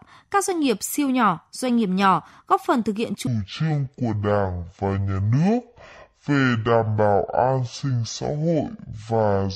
các doanh nghiệp siêu nhỏ, doanh nghiệp nhỏ, góp phần thực hiện chủ trương của Đảng và Nhà nước về đảm bảo an sinh xã hội và